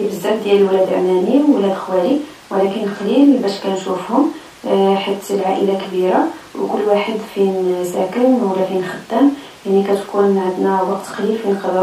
بزاف ديال ولاد عمامك وولاد خوالك، ولكن كاين قليل باش تشوفهم، حيت العائلة كبيرة، وكل واحد فين ساكن، ولا فين خدام، يعني كتكون عندنا وقت قليل فين نقدرو